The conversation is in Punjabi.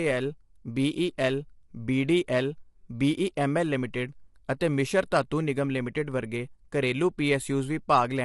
ਬੀਈਐੱਲ, ਬੀਡੀਐੱਲ, ਬੀਈਐੱਮਐੱਲ ਲਿਮਿਟਿਡ ਅਤੇ ਮਿਸ਼ਰ ਧਾਤੂ ਨਿਗਮ ਲਿਮਿਟਿਡ ਵਰਗੇ ਘਰੇਲੂ ਪੀਐੱਸਯੂਜ਼ ਵੀ ਭਾਗ